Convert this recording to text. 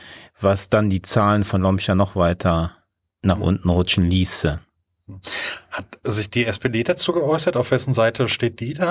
was dann die Zahlen von Lomscher noch weiter nach unten rutschen ließe. Hat sich die SPD dazu geäußert? Auf wessen Seite steht die da?